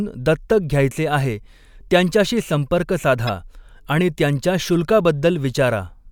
दत्तक घ्यायचे आहे त्यांच्याशी संपर्क साधा आणि त्यांच्या शुल्काबद्दल विचारा.